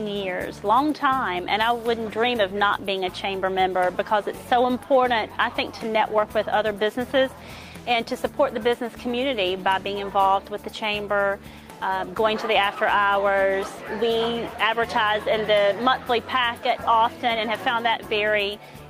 years, long time, and I wouldn't dream of not being a chamber member because it's so important, I think, to network with other businesses and to support the business community by being involved with the chamber, um, going to the after hours. We advertise in the monthly packet often and have found that very